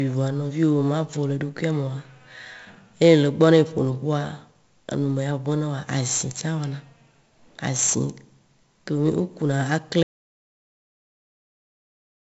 vɔ nɔviwo mavo le eɖokuia me oa, ne ele egbɔ enu me la ʋe ne wòa, azi tsã wɔna, azi ke ne wo kuna aklea